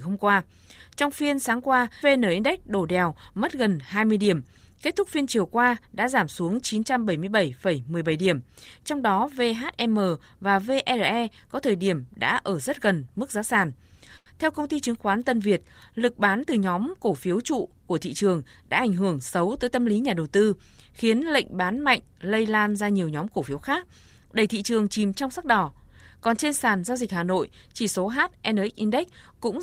hôm qua. Trong phiên sáng qua, VN Index đổ đèo, mất gần 20 điểm, kết thúc phiên chiều qua đã giảm xuống 977,17 điểm. Trong đó VHM và VRE có thời điểm đã ở rất gần mức giá sàn. Theo công ty chứng khoán Tân Việt, lực bán từ nhóm cổ phiếu trụ của thị trường đã ảnh hưởng xấu tới tâm lý nhà đầu tư, khiến lệnh bán mạnh lây lan ra nhiều nhóm cổ phiếu khác, đẩy thị trường chìm trong sắc đỏ còn trên sàn giao dịch Hà Nội, chỉ số HNX Index cũng